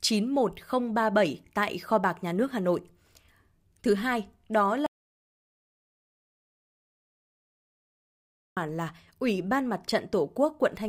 91037 tại Kho bạc Nhà nước Hà Nội. Thứ hai, đó là khoản là Ủy ban Mặt trận Tổ quốc quận Thanh